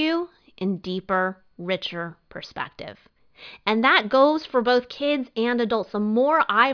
in deeper, richer perspective. And that goes for both kids and adults. The more I